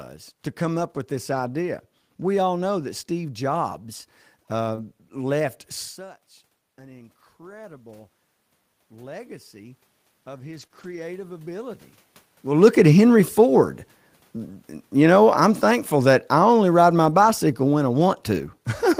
was to come up with this idea. We all know that Steve Jobs uh, left such an incredible legacy of his creative ability. Well, look at Henry Ford. You know, I'm thankful that I only ride my bicycle when I want to.